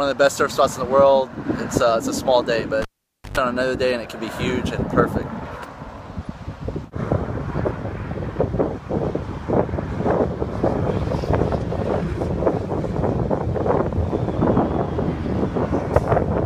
one of the best surf spots in the world, it's, uh, it's a small day, but on another day and it can be huge and perfect.